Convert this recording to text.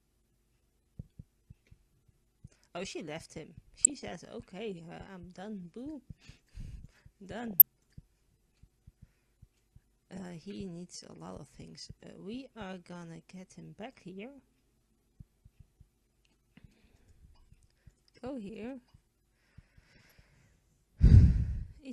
Oh, she left him. She says, okay, uh, I'm done, boo. done. Uh, he needs a lot of things. Uh, we are gonna get him back here. Go here. Eat